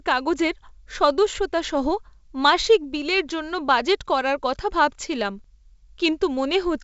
কাগজের সদস্যতা সহ মাসিক বিলের জন্য বাজেট করার কথা ভাবছিলাম, কিন্তু মনে হচ্ছে